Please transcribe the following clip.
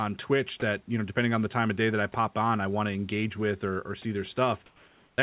on Twitch that, you know, depending on the time of day that I pop on, I want to engage with or, or see their stuff,